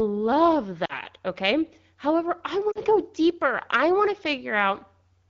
love that, okay? However, I want to go deeper. I want to figure out